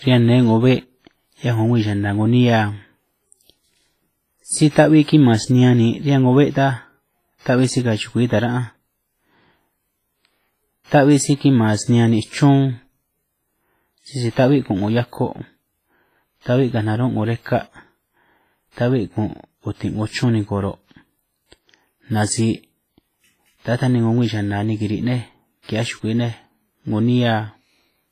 riñan ne 'ngo be' 'hiaj 'ngo ngwi chana 'ngo nihia si ta'bi kiman snian nin' riñan 'ngo be' ta ta'bi si ka chukwi tara'anj ta'bi si kiman snian nin' chun sisi ta'bi kun' 'ngo hiako' ta'bi ka'anj narun' 'ngo reka' ta'bi kun' kutin' 'ngo chun ni koro' nasi' ta taj ni 'ngo ngwi chana ni kiri' nej ki'hiaj chukui nej 'ngo nihia